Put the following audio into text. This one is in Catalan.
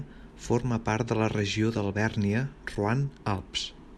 forma part de la regió d'Alvèrnia-Roine-Alps.